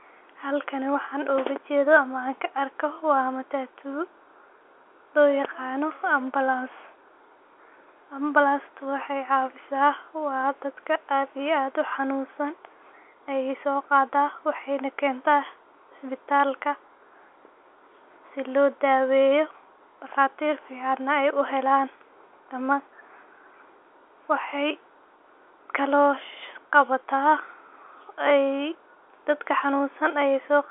Halkan waxan ku arko ama an oga jedo waa matatu loo yaqano ambalans. Ambalanstu waxey cawisa waa dadka aad iyo aadka u hanunsan ayey so qadaa ,waxeyna qadaa isbitalka si loo daweyo ,dhaqatir ayey u helan ama waxey kalo qabata dadka hanunsan ayey so